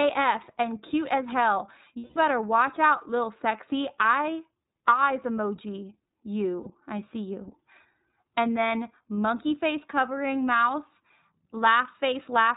AF and cute as hell. better watch out, lil sexy. I, eyes emoji, you. I see you. And then monkey face covering mouth, laugh face, laugh